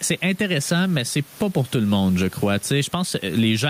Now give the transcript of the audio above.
intéressant, mais c'est pas pour tout le monde, je crois. je pense que les gens